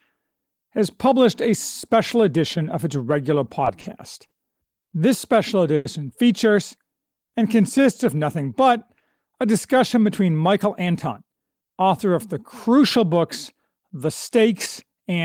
has published a special edition of its regular podcast. This special edition features and consists of nothing but a discussion between Michael Anton, author of the crucial books The Stakes